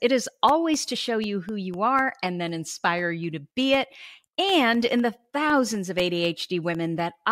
it is always to show you who you are and then inspire you to be it. And in the thousands of ADHD women that